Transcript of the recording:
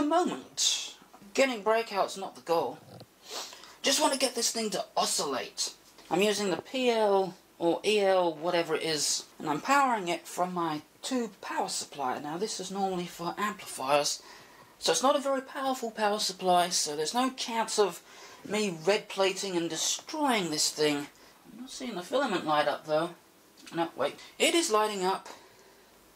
moment, getting breakouts not the goal. Just want to get this thing to oscillate. I'm using the PL or EL, whatever it is, and I'm powering it from my tube power supply. Now this is normally for amplifiers, so it's not a very powerful power supply, so there's no chance of me red plating and destroying this thing I'm not seeing the filament light up though. No, wait. It is lighting up.